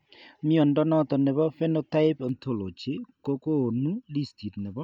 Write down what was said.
Mnyondo noton nebo Phenotype Ontology kogonu listit nebo